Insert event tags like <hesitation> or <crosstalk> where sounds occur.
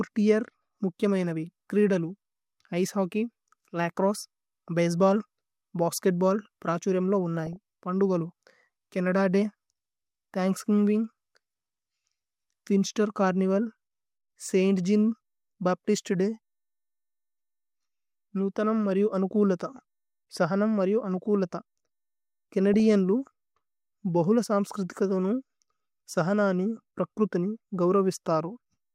തിഏര് മുഖ്യമ് അയനേവി। ഛ്രീദലു ice hockey lacrosse baseball. Basketball പ്രഛുരേമ് ലഓ ഉന്നൈ പന്ദു ഗലു। ഛനദ ദേ ഥന്ക്സ്ഗിവിന്ഗ് ഫിന്സ്തേര് ഛര്നിവല്। സൈന്ത്-ഗിന്, ഭപ്തിസ്തേ ദേ <hesitation> നുതനമ്। മര്യു അനുകുലത സഹനമ്-മര്യു അനുകുലത। ഛനദിഏന് ലു ഭഹുല സമ്സ്ക്രുതി കനു। സഹന നി പ്രക്രുതി നി ഗൌരവിസ്തരു।